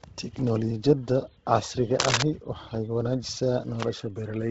Tignoolajiyada casriga ahi waxay wanaajisaa nolosha beeralayda.